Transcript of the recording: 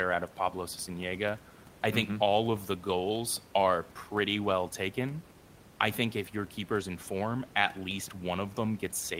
out of Pablo Sisniega. I think mm-hmm. all of the goals are pretty well taken. I think if your keeper's in form, at least one of them gets